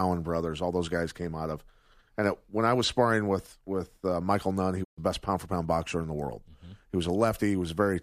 Brothers, all those guys came out of. And it, when I was sparring with with uh, Michael Nunn, he best pound for pound boxer in the world. Mm-hmm. He was a lefty. He was very